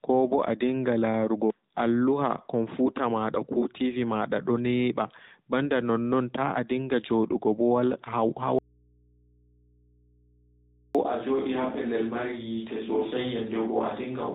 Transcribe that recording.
mai awata ha komputer mai se ayaha ha setting komputer mada se alara printer se aɓidda awada